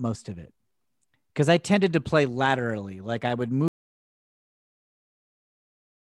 most of it because I tended to play laterally. Like I would move